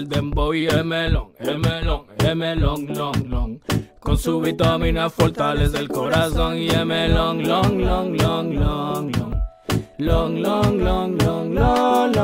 el dembow y el melón. El melón, el melón, long, long. Con su vitamina fortalece el corazón y el melón, long, long, long, long, long. Long, long, long, long, long,